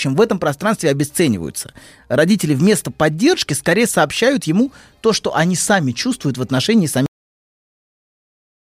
в этом пространстве обесцениваются. Родители вместо поддержки скорее сообщают ему то, что они сами чувствуют в отношении самих